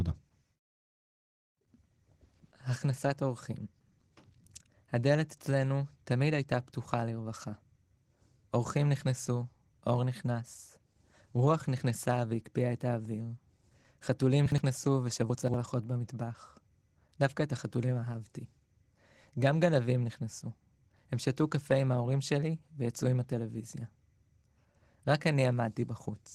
תודה. הכנסת אורחים. הדלת אצלנו תמיד הייתה פתוחה לרווחה. אורחים נכנסו, אור נכנס. רוח נכנסה והקפיאה את האוויר. חתולים נכנסו ושברו צלחות במטבח. דווקא את החתולים אהבתי. גם גנבים נכנסו. הם שתו קפה עם ההורים שלי ויצאו עם הטלוויזיה. רק אני עמדתי בחוץ,